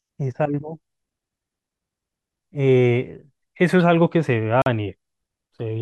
es algo, eh, eso es algo que se debe venir. Se debe